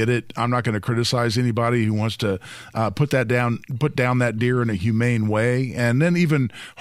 it. I'm not going to criticize anybody who wants to uh, put that down put down that deer in a humane way, and then even